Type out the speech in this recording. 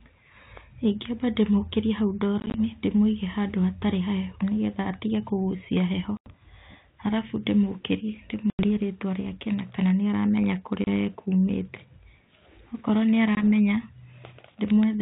Ingĩamba ndĩmũũkĩrie hau ndoro-inĩ ndĩmũige handũ hatarĩ hahehu nĩgetha atige kũgucia heho. Halafu ndĩmũũkĩrie ndĩmũũrie rĩtwa rĩake na kana nĩ aramenya kũrĩa ekuumĩte. Okorwo nĩ aramenya ndĩmwethere